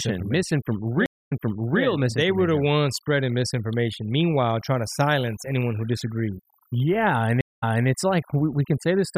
misinformation, misinform- real yeah, misinformation. They were the ones spreading misinformation. Meanwhile, trying to silence anyone who disagreed. Yeah, and it's like we, we can say this stuff